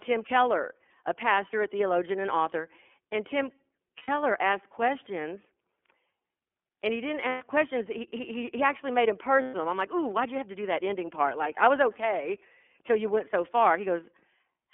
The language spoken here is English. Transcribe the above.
Tim Keller, a pastor, a theologian, and author, and Tim Keller asked questions and he didn't ask questions. He, he, he actually made him personal. I'm like, ooh, why'd you have to do that ending part? Like, I was okay till you went so far. He goes,